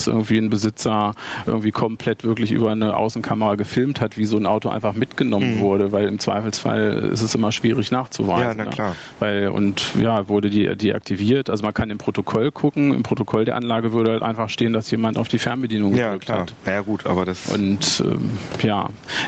irgendwie ein Besitzer irgendwie komplett wirklich über eine Außenkamera gefilmt hat, wie so ein Auto einfach mitgenommen mhm. wurde, weil im Zweifelsfall ist es immer schwierig nachzuweisen. Ja, na ne? klar. Weil, und ja, wurde die deaktiviert. Also man kann im Protokoll gucken, im Protokoll der Anlage würde halt einfach stehen, dass jemand auf die Fernbedienung gedrückt ja, klar. hat. Ja, gut, aber das. Und ähm, ja.